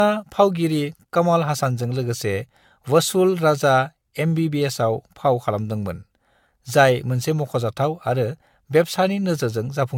फावगिरि कमल हासानजों लोगोसे वसूल राजा एमबीबीएसआव फाव खालादोंमोन, जाय मोनसे मख'जाथाव आरो बेब्सानि नोजोरजों